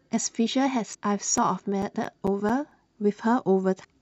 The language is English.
as Fisher had I've sort of melded over with her over